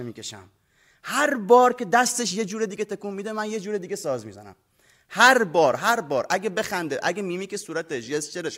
میکشم هر بار که دستش یه جور دیگه تکون میده من یه جور دیگه ساز میزنم هر بار هر بار اگه بخنده اگه میمی که صورتش جسچرش